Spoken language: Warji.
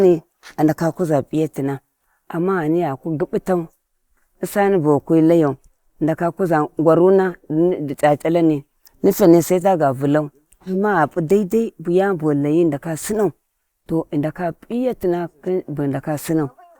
a ndaka kuza p`iyatina amma ghaku gubbau wam bu hi ghikwi layau ghi ndaka kuza ngwanru di c`acalani ni tyani sai taga vulau amma gha p`a daidai bu yani bughu layi ghi ndaka snau